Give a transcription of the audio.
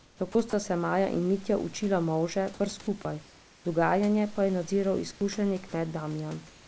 Tako sta se Maja in Mitja učila molže kar skupaj, dogajanje pa je nadziral izkušeni kmet Damijan.